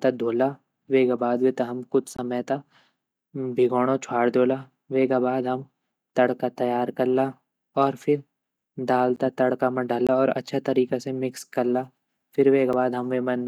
त ध्वोला वेगा बाद वेता हम कुछ समय त भिगोणो छवाड दयोला वेगा बाद हम तड़का तैयार कला और फिर दाल त तड़का म डाला और अच्छा तरीक़ा से मिक्स कल्ला फिर वेगा बाद हम विमा